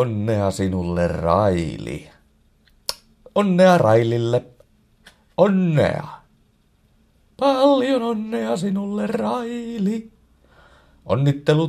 onnea sinulle Raili. Onnea Railille, onnea. Paljon onnea sinulle Raili. Onnittelut